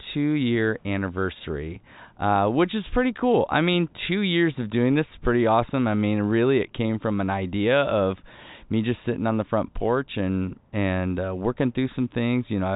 two year anniversary, uh, which is pretty cool. I mean, two years of doing this is pretty awesome. I mean, really, it came from an idea of me just sitting on the front porch and and uh, working through some things. You know,